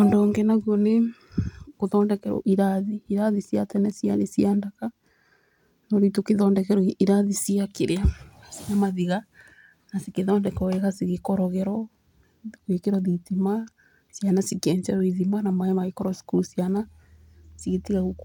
ũndũ ũngĩ naguo nĩ gũthondekerwo irathi, irathi cia tene ciarĩ cia ndaka, no rĩu tũkĩthondekerwo irathi cia maviga, na cĩkĩthondekwo weega cigĩkorogerwo, igĩkĩrwo thitima, ciana cikĩenjerwo ithima na maĩĩ magĩkorwo cukuru ciana cigĩtiga